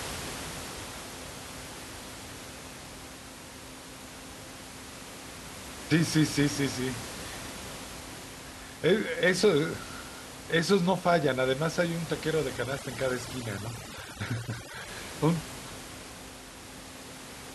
Sí, sí, sí, sí, sí. E- eso, esos no fallan. Además hay un taquero de canasta en cada esquina, ¿no? Un-